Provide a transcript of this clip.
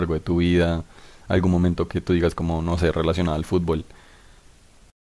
largo de tu vida, algún momento que tú digas como, no sé, relacionado al fútbol.